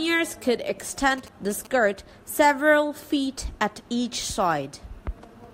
could extend the skirt several feet at each side.